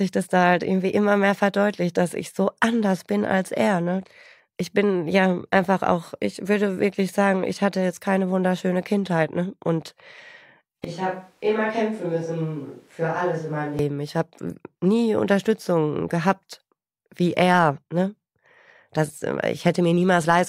sich das da halt irgendwie immer mehr verdeutlicht, dass ich so anders bin als er. Ne? Ich bin ja einfach auch, ich würde wirklich sagen, ich hatte jetzt keine wunderschöne Kindheit. Ne? Und ich habe immer kämpfen müssen für alles in meinem Leben. Ich habe nie Unterstützung gehabt, wie er. Ne? Das, ich hätte mir niemals leisten